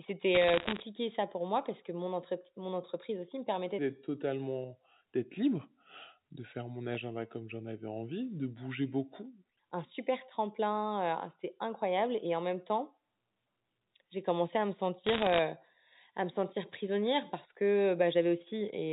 c'était euh, compliqué ça pour moi parce que mon, mon entreprise aussi me permettait d'être totalement d'être libre, de faire mon agenda comme j'en avais envie, de bouger beaucoup. Un super tremplin, euh, c'était incroyable. Et en même temps, j'ai commencé à me sentir euh, à me sentir prisonnière parce que bah, j'avais aussi